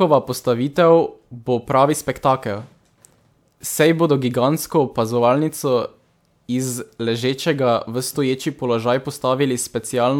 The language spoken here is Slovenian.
postavitev bo pravi spektakel, saj bodo gigantsko opazovalnico iz ležečega v stoječi položaj postavili s specialno